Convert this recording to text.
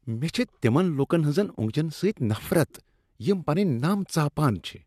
مےٚ چھےٚ تمن لکن ہنزن اوٚنگجن سۭتۍ نفرت یم پنٕنۍ نَم ژاپان چھ۔